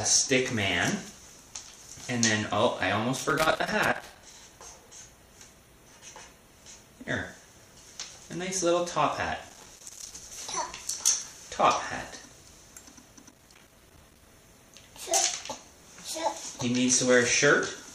stick man. And then, oh, I almost forgot the hat. Here. A nice little top hat. Top. hat. He needs to wear a shirt.